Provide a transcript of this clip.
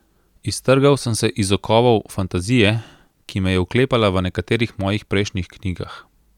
Iztrgal sem se iz okovov fantazije, ki me je vklepala v nekaterih mojih prejšnjih knjigah.